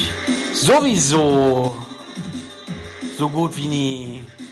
sowieso so gut wie nie.